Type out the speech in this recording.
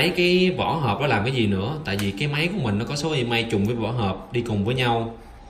lấy cái vỏ hộp đó làm cái gì nữa tại vì cái máy của mình nó có số email trùng với vỏ hộp đi cùng với nhau